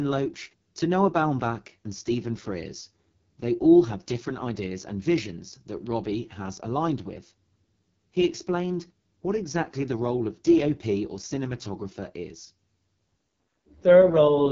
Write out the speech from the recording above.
Loach to Noah Baumbach and Stephen Frears, they all have different ideas and visions that Robbie has aligned with. He explained what exactly the role of DOP or cinematographer is. Their role